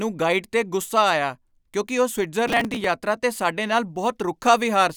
guide 'ਤੇ ਗੁੱਸਾ ਆਇਆ ਕਿਉਂਕਿ ਉਹ ਸਵਿਟਜ਼ਰਲੈਂਡ ਦੀ ਯਾਤਰਾ 'ਤੇ ਸਾਡੇ ਨਾਲ ਬਹੁਤ ਰੁੱਖਾ ਵਿਹਾਰ